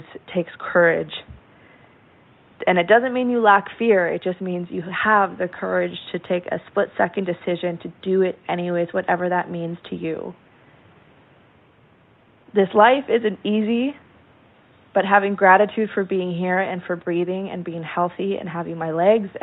takes courage. And it doesn't mean you lack fear, it just means you have the courage to take a split second decision to do it anyways, whatever that means to you. This life isn't easy, but having gratitude for being here and for breathing and being healthy and having my legs